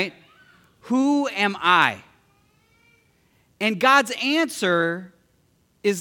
Who am I? And God's answer is